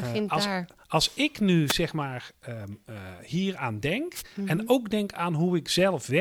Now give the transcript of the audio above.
uh, als, als ik nu zeg maar ehm, eh, hier aan denk. En mhm. ook denk aan hoe ik zelf